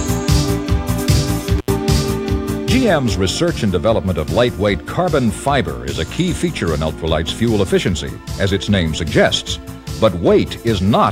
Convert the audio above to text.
GM's research and development of lightweight carbon fiber is a key feature in Ultralite's fuel efficiency, as its name suggests. But weight is not